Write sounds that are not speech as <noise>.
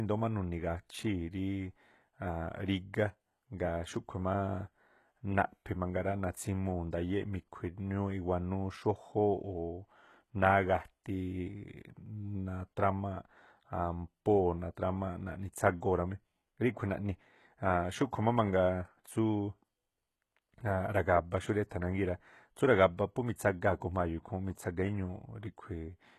i̱ndóó má nuni̱ gachíi̱ rí rígá, ngaa̱ xúꞌkhui̱ má naꞌphi̱ mangaa rá. Natsimuu̱ ndayéꞌ mi̱khui̱ ñúúꞌ iwanúú xójóó o̱ náá gatiiiꞌ náa̱ trámáꞌ ampóo̱ naꞌni tsagoo̱ rámí, ríkhui̱ naꞌni. Xúkhu̱ má mangaa tsúú <hesitation> ragaba xúrí e̱tha̱ nángíi̱ rá, tsú ragaba phú mitsagaa̱ ikhujmaa̱ e̱yo̱o̱ ikhúún, mitsaga éñuuꞌ ríꞌkhui̱